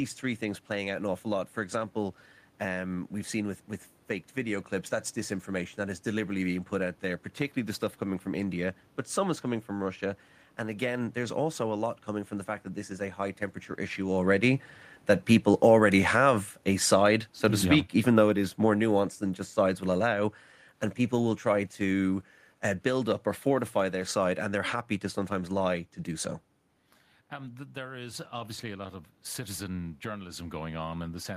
these three things playing out an awful lot. For example, um, we've seen with with faked video clips. That's disinformation that is deliberately being put out there, particularly the stuff coming from India, but some is coming from Russia. And again, there's also a lot coming from the fact that this is a high temperature issue already. That people already have a side, so to speak, yeah. even though it is more nuanced than just sides will allow. And people will try to uh, build up or fortify their side, and they're happy to sometimes lie to do so. Um, th- there is obviously a lot of citizen journalism going on in the